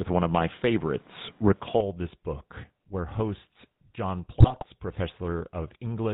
with one of my favorites, Recall This Book, where hosts John Plotz, professor of English